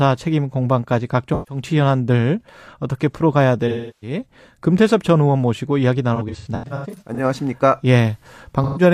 책임 공방까지 각종 정치 현안들 어떻게 풀어가야 될지 금태섭 전 의원 모시고 이야기 나눠보겠습니다 안녕하세요. 안녕하십니까? 예. 방금 전에